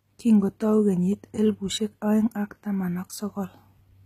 kingotou kenyit elbushek aeng ak taman ak sogol